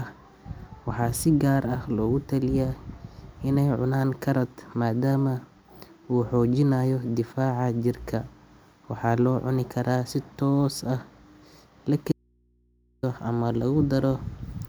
ah waxaa si gaar ah loogu taliya inay cunaan karot maadaama uu xoojinayo difaaca jirka. Waxaa la cuni karaa si toos ah, la kariyo, ama lagu daro